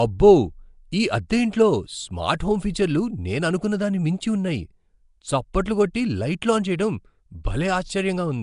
అబ్బో, ఈ అద్దె ఇంట్లో స్మార్ట్ హోమ్ ఫీచర్లు నేను అనుకున్న దాన్ని మించి ఉన్నాయి. చప్పట్లు కొట్టి, లైట్లు ఆన్ చేయటం భలే ఆశ్చర్యంగా